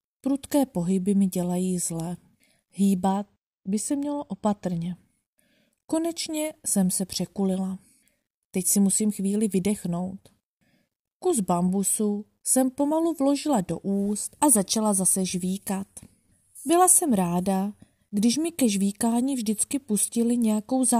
prudké pohyby mi dělají zle. Hýbat by se mělo opatrně. Konečně jsem se překulila. Teď si musím chvíli vydechnout. Kus bambusu jsem pomalu vložila do úst a začala zase žvíkat. Byla jsem ráda, když mi ke žvíkání vždycky pustili nějakou